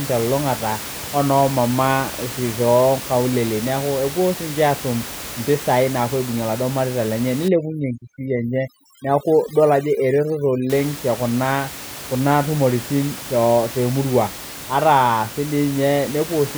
onomama tonkaulele mpisai napuo aibungir laduo mareita enye ataa sinche nepuo